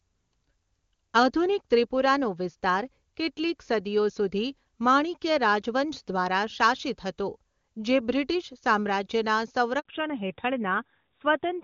આધુનિક ત્રિપુરાનો વિસ્તાર કેટલીક સદીઓ સુધી માણિક્ય રાજવંશ દ્વારા શાસિત હતો, જે બ્રિટિશ સામ્રાજ્યના સંરક્ષણ હેઠળના સ્વતંત્ર